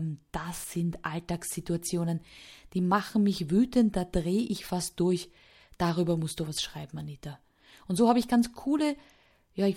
haben, das sind Alltagssituationen, die machen mich wütend, da drehe ich fast durch. Darüber musst du was schreiben, Anita. Und so habe ich ganz coole ja, ich